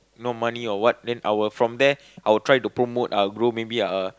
no money or what then I will from there I will try to promote uh grow maybe uh